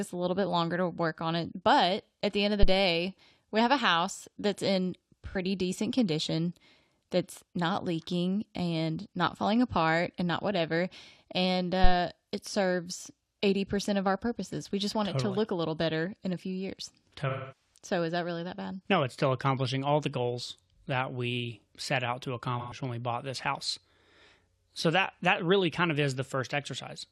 us a little bit longer to work on it, but at the end of the day, we have a house that's in pretty decent condition that's not leaking and not falling apart and not whatever. And uh, it serves 80% of our purposes. We just want totally. it to look a little better in a few years. Totally. So is that really that bad? No, it's still accomplishing all the goals that we set out to accomplish when we bought this house. So that that really kind of is the first exercise.